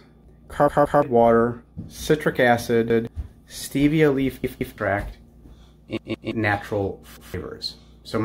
carbonated water, citric acid, stevia leaf extract, and natural flavors. So I'm